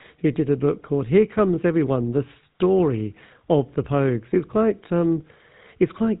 who did a book called Here Comes Everyone The Story of the Pogues. It's quite. Um, it's quite